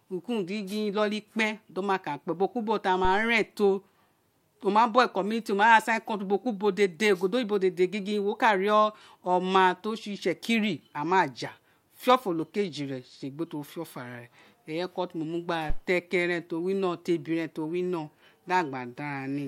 urun gingin kpen di o ma kpen ki ubo ti ama re to o ma bo community outside country ubo ki ubo yibo dede gin wo kari oma ti o sé itsekiri a ma ja fẹ ọfọ onokeji re sé egbe wo de ofo ara rebe yi eko ti mo mu gbe aghan ti eke ren ebire oloma di aghan gba da arani